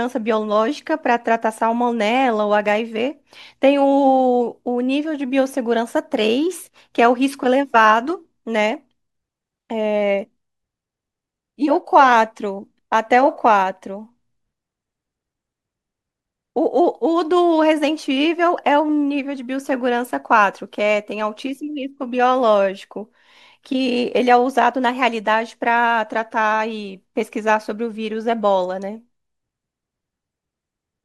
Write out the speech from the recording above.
biológica para tratar salmonela ou HIV. Tem o, o nível de biossegurança 3, que é o risco elevado, né? É, e o 4, até o 4. O, o, o do Resident Evil é o nível de biossegurança 4, que é, tem altíssimo risco biológico, que ele é usado na realidade para tratar e pesquisar sobre o vírus Ebola, né?